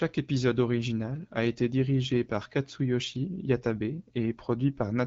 Chaque épisode original a été dirigé par Katsuyoshi Yatabe et produit par